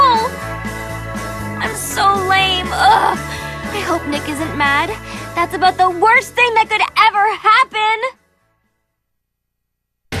I'm so lame. Ugh! I hope Nick isn't mad. That's about the worst thing that could ever happen!